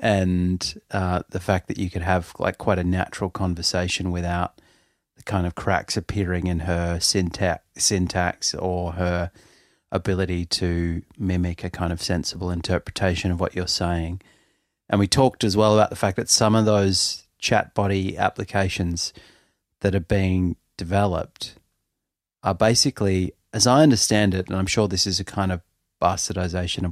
and uh, the fact that you could have like quite a natural conversation without kind of cracks appearing in her syntax, syntax or her ability to mimic a kind of sensible interpretation of what you're saying. And we talked as well about the fact that some of those chat body applications that are being developed are basically, as I understand it, and I'm sure this is a kind of bastardization of